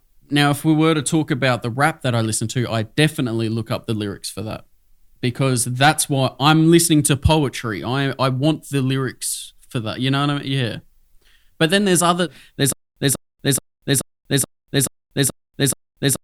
now, if we were to talk about the rap that I listen to, I definitely look up the lyrics for that because that's why I'm listening to poetry. I I want the lyrics for that. You know what I mean? Yeah. But then there's other there's